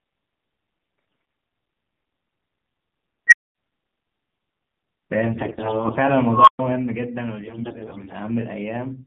فهمتك تمام هو فعلا الموضوع مهم جدا واليوم ده بيبقى من اهم الايام